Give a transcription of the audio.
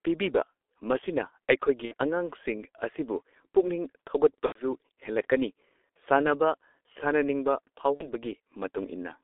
ꯄꯤꯕꯤꯕ ꯃꯁꯤꯅ ꯑꯩꯈꯣꯏꯒꯤ ꯑꯉꯥꯡꯁꯤꯡ ꯑꯁꯤꯕꯨ ꯄꯨꯛꯅꯤꯡ ꯊꯧꯒꯠꯄꯖꯨ ꯍꯦꯜꯂꯛꯀꯅꯤ ꯁꯥꯟꯅꯕ ꯁꯥꯟꯅꯅꯤꯡꯕ ꯐꯥꯎꯍꯟꯕꯒꯤ ꯃꯇꯨꯡ ꯏꯟꯅ꯫